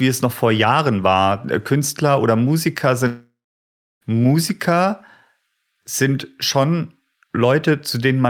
wie es noch vor Jahren war. Künstler oder Musiker sind Musiker, sind schon Leute, zu denen man